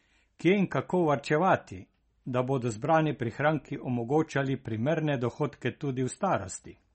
Kje in kako varčevati, da bodo zbrani prihranki omogočali primerne dohodke tudi v starosti?